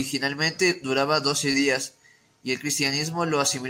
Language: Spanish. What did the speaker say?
originalmente duraba doce días y el cristianismo lo asimiló